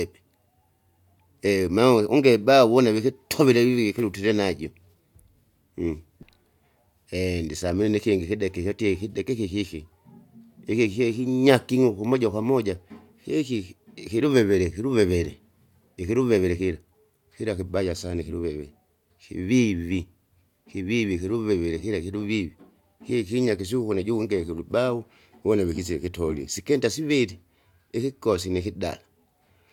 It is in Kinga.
maowe ungebao wuna vikitovile vivikile utile najo, ndisamile nikingi ikideke ikideke hetie ikideke kikiki iki kye kinnyaki ing'uku moja kwamoja kyekiki ikiluvevele kiluvevele, ikiluvevele kila, kila kibaya sana ikiluveve, kivivi, kivivi ikiluvevele kila kiluvivi kyekinyake kisyukuna najungekele ulubau uwona vikise kitolie. Sikenda siviri, ikikosi nikidali,